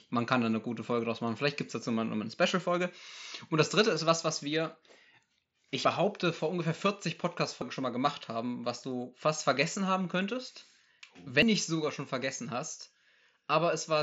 man kann da eine gute Folge draus machen. Vielleicht gibt es dazu mal eine Special-Folge. Und das dritte ist was, was wir, ich behaupte, vor ungefähr 40 Podcast-Folgen schon mal gemacht haben, was du fast vergessen haben könntest, wenn nicht sogar schon vergessen hast. Aber es war